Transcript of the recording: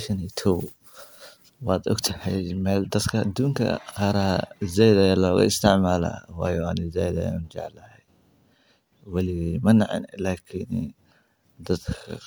bahashani to waa ogtahay meel dadka doonka qaaraha Zayd ay la isticmaalaan waayo aan Zayd an jeclahay wali mana can laakiin dadka